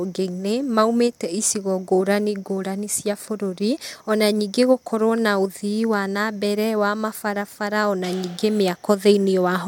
honge-inĩ maumĩte icigo ngũrani ngũrani cia bũrũri, ona ningĩ gũkorwo na ũthii wa na mbere wa mabarabara ona ningĩ mĩako thĩinĩ wa